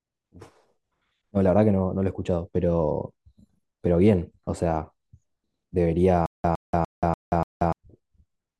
No, la verdad que no, no lo he escuchado, pero, pero bien, o sea, debería...